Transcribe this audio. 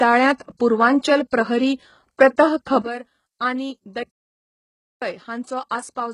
दिसाळ्यांत पूर्वांचल प्रहरी, प्रतह खबर आनी पूर्वोदय हांचो आस्पाव